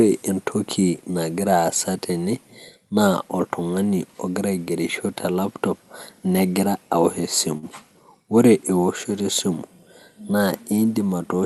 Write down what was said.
entoki nagira aasa tene naa oltung'ani ogira aigerisho te laptop negira awosh esimu, ore ewoshoto esimu naa indim atoosho